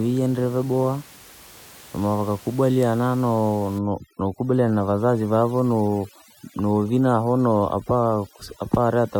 vii ye ndiree vyaboowa, maa vakakubaliana nokubaliana nokubaliana na vazazi vavo, novina hono apakusi apareta